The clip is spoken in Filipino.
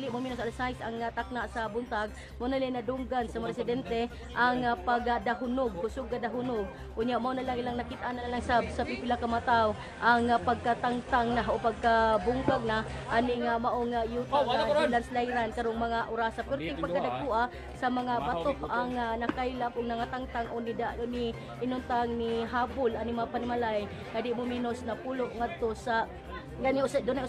mo minus alas 6 ang takna sa buntag mo na dunggan sa mga residente ang pagda gadahunog kusog gadahunog unya mao na lang ilang nakita na lang sa sa pipila ka mataw ang uh, pagkatangtang na o pagkabungkag na aning uh, maong uh, ah, youth oh, uh, landslide karong mga orasa pero ting pagkadagua sa mga bato ang uh, nakailap og nangatangtang o ni, ni inuntang ni habol ani mapanimalay kadi buminos na pulo ngadto sa gani usa do usa